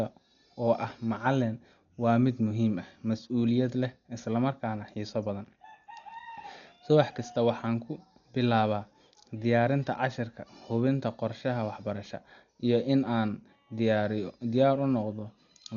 oo ah macalin waa mid muhiim ah, mas’uuliyad leh, isla markaana xiiso badan. Subax kasta waxaan ku bilaabaa diyaarinta casharrada, hubinta qorshaha waxbarashada, iyo in aan diyaar u noqdo